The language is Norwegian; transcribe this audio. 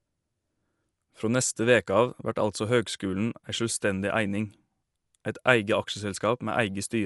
Frå neste veke av vert altså høgskulen ei sjølvstendig eining, eit eige aksjeselskap med eige